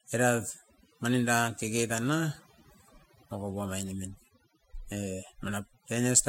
erat manin dan keke dan na okopon ainemin e. Manap ten years